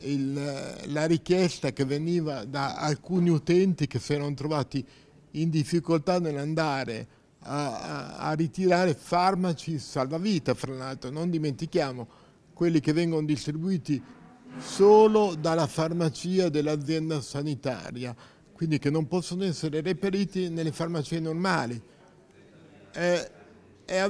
il, la richiesta che veniva da alcuni utenti che si erano trovati in difficoltà nell'andare a, a ritirare farmaci salvavita, fra l'altro non dimentichiamo quelli che vengono distribuiti solo dalla farmacia dell'azienda sanitaria, quindi che non possono essere reperiti nelle farmacie normali. E, e